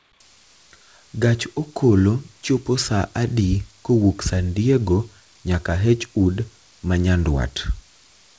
gach okolo chopo saa adi kowuok San Diego nyaka Hwood ma nyandwat